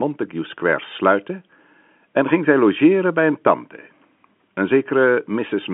Montague Square sluiten... en ging zij logeren bij een tante, een zekere Mrs.